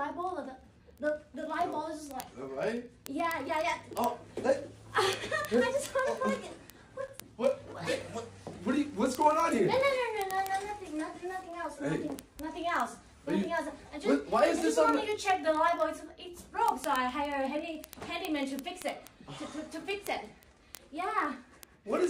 light bulb? the the light bulb is just like. Right? Yeah, yeah, yeah. Oh, that, I just want to like. What? What? What? What? You, what's going on here? No, no, no, no, no, nothing, nothing, nothing else, hey. nothing, nothing else. Nothing else. I just, what, why is I this just on wanted the... to check the light bulb. It's, it's broke, so I hired a handy, handyman to fix it. To, to, to fix it. Yeah. What is